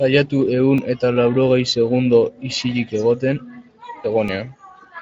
Saiatu ehun eta laurogei segundo isilik egoten, egonean.